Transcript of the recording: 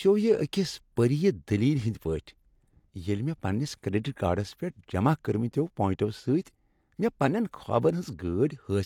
یہ أکس پریہ دلیلہ ہنٛدۍ پٲٹھۍ ییٚلہ مےٚ پنٛنس کریڈٹ کارڈس پیٹھ جمع کٔرۍمتیو پوینٹو سۭتۍ مےٚ پنٛنین خوابن ہٕنٛز گٲڑۍ حٲصل